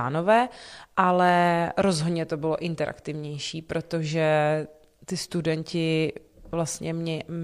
dánové, ale rozhodně to bylo interaktivnější, protože ty studenti vlastně mě,